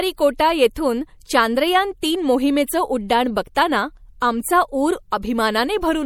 श्रीहरिकोटा येथून चांद्रयान तीन मोहिमेचं उड्डाण बघताना आमचा ऊर अभिमानाने भरून